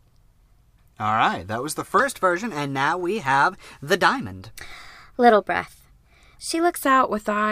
All right, that was the first version, and now we have the diamond. Little breath. She looks out with eyes